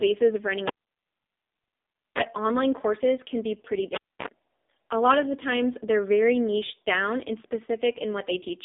bases of running But online courses can be pretty A lot of the times, they're very niche down and specific in what they teach